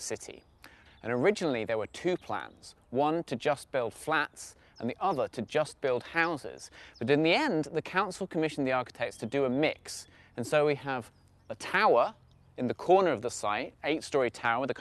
city. And originally there were two plans, one to just build flats and the other to just build houses. But in the end, the council commissioned the architects to do a mix. And so we have a tower in the corner of the site, eight-storey tower with a kind